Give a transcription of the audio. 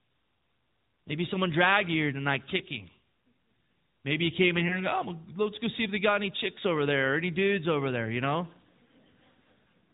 Maybe someone dragged you here tonight kicking. Maybe you came in here go, oh, let's go see if they got any chicks over there or any dudes over there, you know?